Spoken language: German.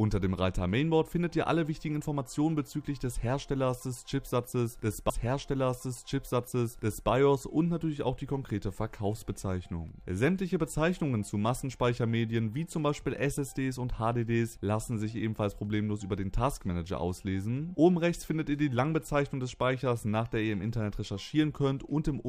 Unter dem Reiter Mainboard findet ihr alle wichtigen Informationen bezüglich des Herstellers, des Chipsatzes, des BIOS und natürlich auch die konkrete Verkaufsbezeichnung. Sämtliche Bezeichnungen zu Massenspeichermedien wie zum Beispiel SSDs und HDDs lassen sich ebenfalls problemlos über den Task Manager auslesen. Oben rechts findet ihr die Langbezeichnung des Speichers, nach der ihr im Internet recherchieren könnt und im